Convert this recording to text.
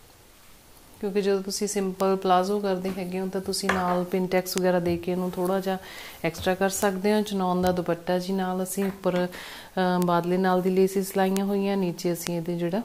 ਕਿਉਂਕਿ ਜਦੋਂ ਤੁਸੀਂ ਸਿੰਪਲ ਪਲਾਜ਼ੋ ਕਰਦੇ ਹੈਗੇ ਹੋ ਤਾਂ ਤੁਸੀਂ ਨਾਲ ਪਿੰਟੈਕਸ ਵਗੈਰਾ ਦੇ ਕੇ ਇਹਨੂੰ ਥੋੜਾ ਜਿਹਾ ਐਕਸਟਰਾ ਕਰ ਸਕਦੇ ਹੋ ਚਨੌਨ ਦਾ ਦੁਪੱਟਾ ਜੀ ਨਾਲ ਅਸੀਂ ਉੱਪਰ ਬਾਦਲੇ ਨਾਲ ਦੀ ਲੇਸਿਸ ਲਾਈਆਂ ਹੋਈਆਂ ਨੀਚੇ ਅਸੀਂ ਇਹਦੇ ਜਿਹੜਾ